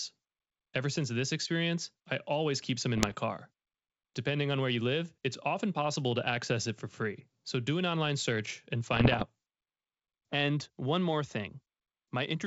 Ever since this experience, I always keep some in my car. Depending on where you live, it's often possible to access it for free, so do an online search and find out. And one more thing my interview